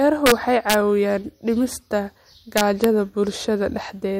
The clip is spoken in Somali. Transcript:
Beeruhu waxay caawiyaan dhimista gaajada bulshada dhexdeeda.